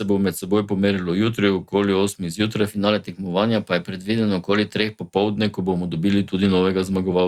se bo med seboj pomerilo jutri okoli osmih zjutraj, finale tekmovanja pa je predviden okoli treh popoldne, ko bomo dobili tudi novega zmagovalca.